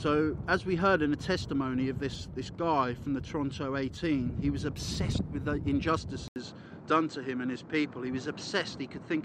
So as we heard in the testimony of this, this guy from the Toronto 18, he was obsessed with the injustices done to him and his people. He was obsessed, he could think